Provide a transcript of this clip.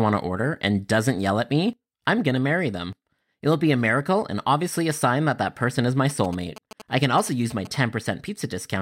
want to order and doesn't yell at me, I'm going to marry them. It'll be a miracle and obviously a sign that that person is my soulmate. I can also use my 10% pizza discount